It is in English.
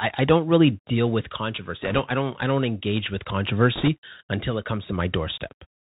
i don't really deal with controversy i don't i don't i don't engage with controversy until it comes to my doorstep